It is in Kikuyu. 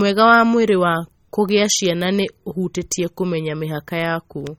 mwega wa mwĩrĩ wa kũgĩa ciana nĩ ũhutĩtie kũmenya mĩhaka yaku.